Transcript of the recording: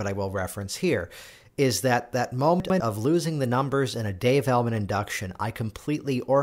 but I will reference here, is that that moment of losing the numbers in a Dave Elman induction, I completely